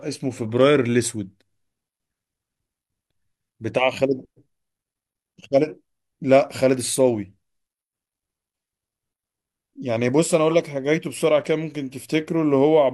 اسمه فبراير الاسود بتاع خالد خالد لا خالد الصاوي يعني بص انا اقول لك حاجاته بسرعه كده ممكن تفتكره اللي هو